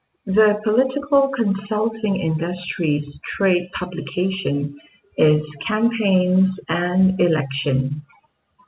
The political consulting industry's trade publication is "Campaigns and Elections".